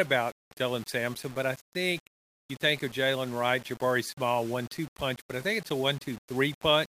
about Dylan Sampson, but I think you think of Jaylen Wright, Jabari Small, one two punch, but I think it's a one two three punch.